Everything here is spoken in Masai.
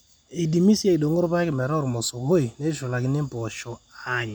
iindim sii aidong'o irpaek metaa ormosokoi neitushulakini impoosho aanya